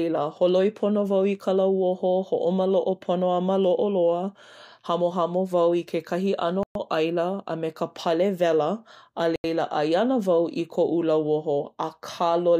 laila, holoi pono wau i ka lauoho, hoʻomaloʻo pono a maloʻo loa. Hamohamo wau i kekahi ʻano ʻaila a me ka pale wela. A laila, ʻaiana wau i koʻu lauoho a kālole